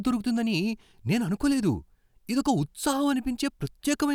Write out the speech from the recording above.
దొరుకుతుందని నేను అనుకోలేదు. ఇదొక ఉత్సాహం అనిపించే, ప్రత్యేకమైన